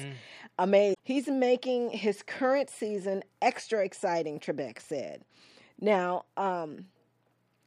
mm. amazing. He's making his current season extra exciting, Trebek said. Now, um,